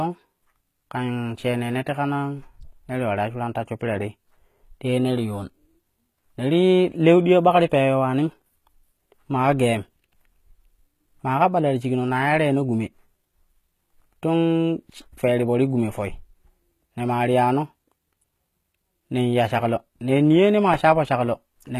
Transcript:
ƙan shene ne teka naa ne ti ularai shuran tashsho pira tei te ye ne ti yuun. Ne ti leu diyaɓak ti peewe ulanina maa geem maa ka ɓala ti shikno na iya reeno gume tum fee ti po ri gume foi ne maa riyano nen ya shaklo nei niyo ye ne maa sha po shaklo nen